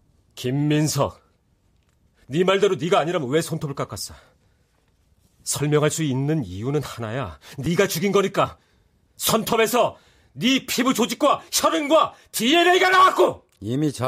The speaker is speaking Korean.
김민석, 네 말대로 네가 아니라면 왜 손톱을 깎았어? 설명할 수 있는 이유는 하나야. 네가 죽인 거니까. 손톱에서 네 피부 조직과 혈흔과 DNA가 나왔고. 이미 잘